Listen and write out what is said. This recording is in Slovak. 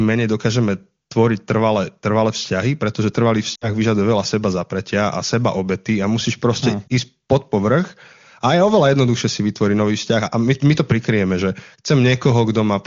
tým menej dokážeme tvoriť trvalé, trvalé vzťahy, pretože trvalý vzťah vyžaduje veľa seba zapretia a seba obety a musíš proste hmm. ísť pod povrch a je oveľa jednoduchšie si vytvoriť nový vzťah a my, my to prikrieme, že chcem niekoho, kto ma